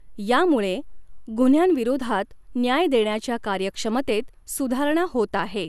यामुळे गुन्ह््यांविरोधात न्याय देण्याच्या कार्यक्षमतेत सुधारणा होत आहे.